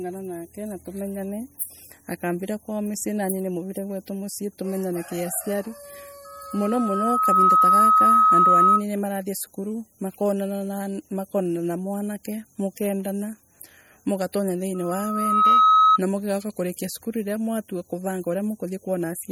nake na tumenyane akamvira kwao mucii nanie ngamurira gwetu nucii tumenyane ki aciari. Muno muno kavinda ta gaka andu anini nimarathie cukuru, makonana na mwanake, mukendana, ria magatonya thiini wa wendo, na mugigauka kurikia cukuru riria mwatua kuvanga uria mukuthie kwona